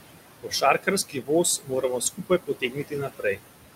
Košarkarski voz moramo skupaj potegniti naprej.